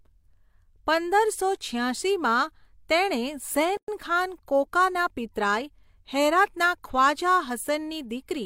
પંદરસો છ્યાશીમાં તેણે ઝૈન ખાન કોકાના પિતરાઈ, હેરાતના ખ્વાજા હસનની દીકરી